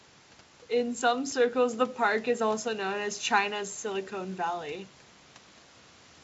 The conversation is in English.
In some circles the park is also known as China's Silicon Valley.